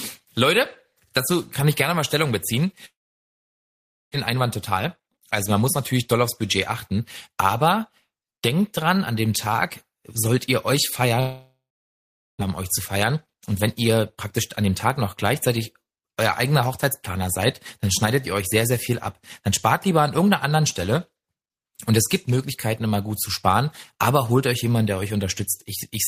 Leute, dazu kann ich gerne mal Stellung beziehen. den Einwand total. Also man muss natürlich doll aufs Budget achten, aber denkt dran an dem Tag, sollt ihr euch feiern euch zu feiern. Und wenn ihr praktisch an dem Tag noch gleichzeitig euer eigener Hochzeitsplaner seid, dann schneidet ihr euch sehr, sehr viel ab. Dann spart lieber an irgendeiner anderen Stelle. Und es gibt Möglichkeiten, immer gut zu sparen, aber holt euch jemanden, der euch unterstützt. Ich, ich